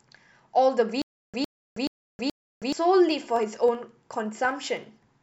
all the videos solely for his own consumption